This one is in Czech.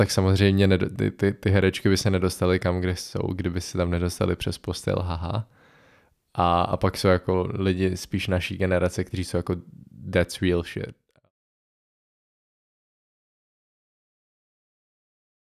tak samozřejmě nedo, ty, ty, ty herečky by se nedostaly kam, kde jsou, kdyby se tam nedostali přes postel, haha. A, a pak jsou jako lidi spíš naší generace, kteří jsou jako that's real shit, ale jako podle mě tam to není tak jednoznačný, že